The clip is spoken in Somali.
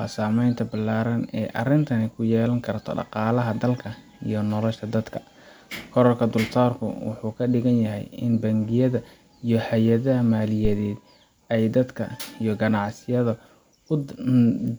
saameynta ballaaran ee arrintani ku yeelan karto dhaqaalaha dalka iyo nolosha dadka. Kororka dulsaarku wuxuu ka dhigan yahay in bangiyada iyo hay’adaha maaliyadeed ay dadka iyo ganacsiyada ku